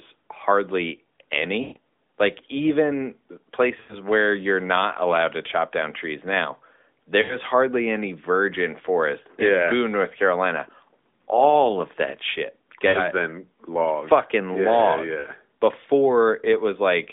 hardly any? Like even places where you're not allowed to chop down trees now, there is hardly any virgin forest in yeah. Boone, North Carolina. All of that shit got has been logged. Fucking yeah, logged. Yeah, yeah before it was like